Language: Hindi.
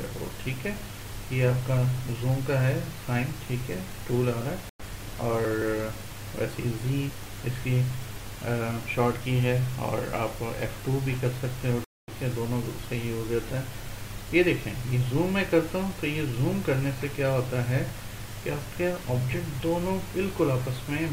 हो ठीक है ये आपका जूम का है साइन ठीक है टू आ रहा है और uh, वैसे जी इसकी शॉर्ट uh, की है और आप F2 भी कर सकते हो है दोनों सही हो जाता है ये देखें ये जूम मैं करता हूँ तो ये जूम करने से क्या होता है कि आपके ऑब्जेक्ट दोनों बिल्कुल आपस में